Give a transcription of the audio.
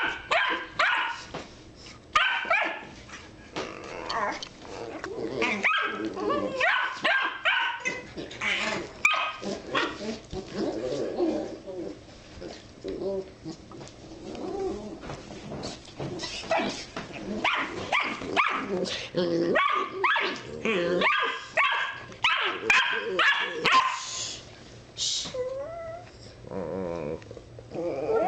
Okay.